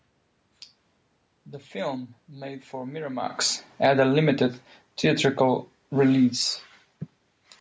The film, made for Miramax, had a limited theatrical release.